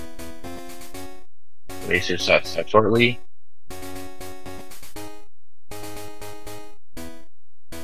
They should start shortly.